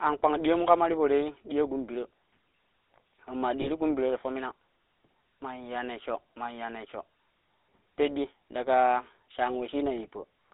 am kpang diyomu kama ti po tei diya gun biro, ma maa dii ti gum biro ti fomna, man ya neshsho man ya neshsho, peddi daga shan uleshina yippa